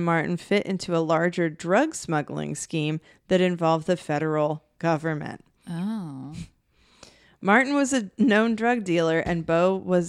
Martin fit into a larger drug smuggling scheme that involved the federal government. Oh. Martin was a known drug dealer, and Bo was